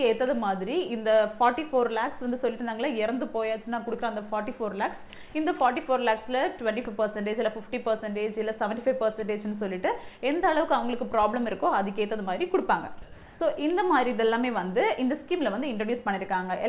ஏற்றது மாதிரி இந்த ஃபார்ட்டி ஃபோர் லேக்ஸ் வந்து சொல்லிட்டு இருந்தாங்களே இறந்து போயாச்சுன்னா கொடுக்குற அந்த ஃபார்ட்டி ஃபோர் லேக்ஸ் இந்த ஃபார்ட்டி ஃபோர் லேக்ஸில் டுவெண்ட்டி ஃபைவ் பர்சன்டேஜ் இல்லை ஃபிஃப்டி பர்சன்டேஜ் இல்லை செவன்டி ஃபைவ் பர்சன்டேஜ்னு சொல்லிட்டு எந்த அளவுக்கு அவங்களுக்கு ப்ராப்ளம் இருக்கோ அதுக்கு ஏற்றது மாதிரி கொடுப்பாங்க ஸோ இந்த மாதிரி இதெல்லாமே வந்து இந்த ஸ்கீமில் வந்து இன்ட்ரடியூஸ் பண்ணியிருக்காங்க